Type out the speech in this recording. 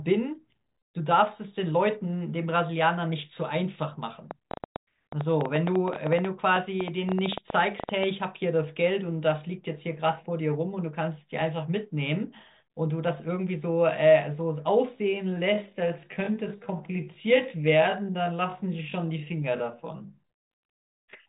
bin, du darfst es den Leuten, den Brasilianern nicht zu einfach machen. So, wenn du, wenn du quasi denen nicht zeigst, hey, ich habe hier das Geld und das liegt jetzt hier gerade vor dir rum und du kannst es dir einfach mitnehmen und du das irgendwie so, äh, so aussehen lässt, als könnte es kompliziert werden, dann lassen sie schon die Finger davon.